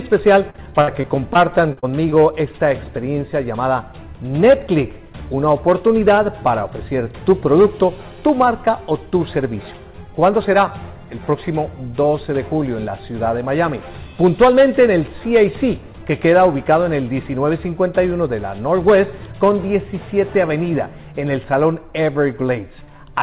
especial para que compartan conmigo esta experiencia llamada NetClick, una oportunidad para ofrecer tu producto, tu marca o tu servicio. ¿Cuándo será? El próximo 12 de julio en la ciudad de Miami, puntualmente en el CIC, que queda ubicado en el 1951 de la Northwest con 17 Avenida, en el Salón Everglades.